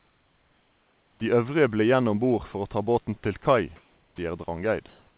- De øvrige ble igjen om bord for å ta båten til kai, sier Drangeid.